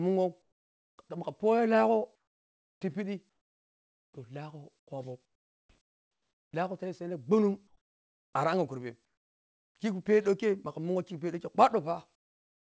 khnamuni mogho khopon lahgho taye senhee gbwonum ariangy karbem kik padhau kha magha muna kik pedhau khe kwadhau fah